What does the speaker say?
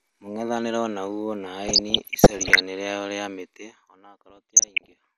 mũng'ethanĩro onagũo wĩna aĩni ĩcarĩaĩnĩ rĩao rĩa mĩtĩ, onakorwo tĩ angĩ